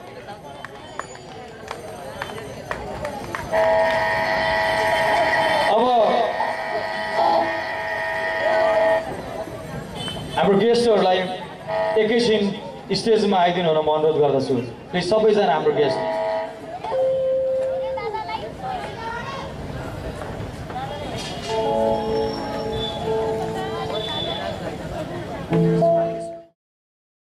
अब हाम्रो गेस्टहरूलाई एकैछिन स्टेजमा आइदिनु हुन म अनुरोध गर्दछु सबैजना हाम्रो गेस्ट